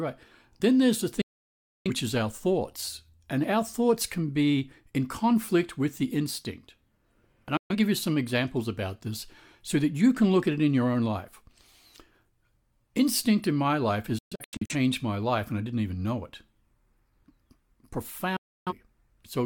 right. Then there's the thing which is our thoughts. And our thoughts can be in conflict with the instinct. And I'm give you some examples about this so that you can look at it in your own life. Instinct in my life has actually changed my life, and I didn't even know it profoundly. So I'll